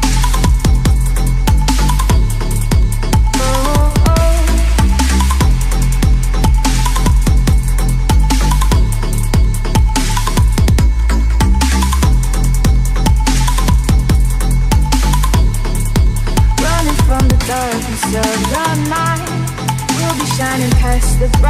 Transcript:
Darkest of the night We'll be shining past the